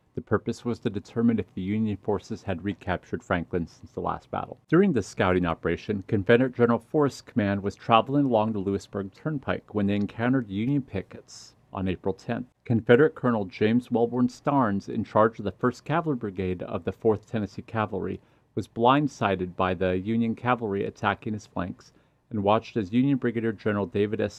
The purpose was to determine if the Union forces had recaptured Franklin since the last battle. During this scouting operation, Confederate General Forrest's command was traveling along the Lewisburg Turnpike when they encountered Union pickets on April 10th. Confederate Colonel James Welborn Starnes, in charge of the 1st Cavalry Brigade of the 4th Tennessee Cavalry, was blindsided by the Union cavalry attacking his flanks and watched as Union Brigadier General David S.